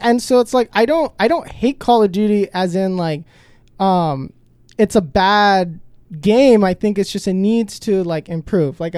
and so it's like I don't I don't hate Call of Duty as in like, um, it's a bad game. I think it's just it needs to like improve. Like